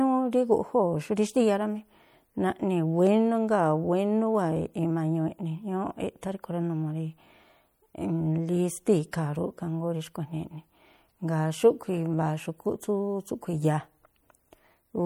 wénú rí guꞌjóo̱ xú rí xtíya rá mí. Naꞌnii̱ wénú jngáa̱ wénú wáa̱ ima̱ñuu̱ eꞌnii̱, ñúúꞌ eꞌthá ríꞌkhui̱ rá, numuu rí lístíi̱ ikhaa̱ rúꞌ ikhaa jngóó rí xkua̱ꞌnii eꞌnii̱, jngáa̱ xúꞌkhui̱ i̱mba̱a̱ xu̱kúꞌ tsú tsúꞌkhui̱ ya̱a, phú